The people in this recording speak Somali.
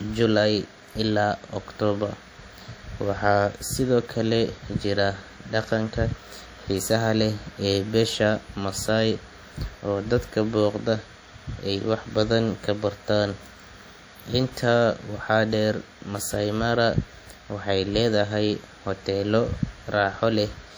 July ila October waxaa sithokale jira daqanka xisaha leh ee besha masai oo dadka boqda waxee ledhahay hotelo raxa leh